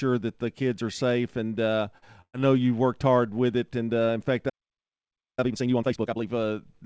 sure that the kids are safe. And uh, I know you worked hard with it. And uh, in fact, I've even seen you on Facebook, I believe, uh,